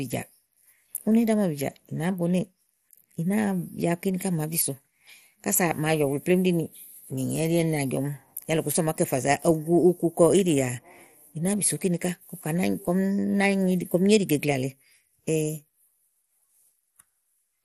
bìjà, Ì nàá bonéè, ì náa ya kini ká à má bìso. Kása màa jɔ̀ blù plém ɖí ni mìnyè ɛɖí na jɔ̀ n, yá lɔku sú á màá kc ò zo fo gu uku kɔ ígì yàà ì náa bìso kí ni ká, kɔm nyó ìɖì gèeglea lèe.